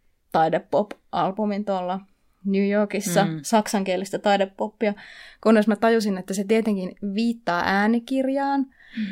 taidepop-albumin tuolla New Yorkissa, mm. saksankielistä taidepoppia, kunnes mä tajusin, että se tietenkin viittaa äänikirjaan, mm.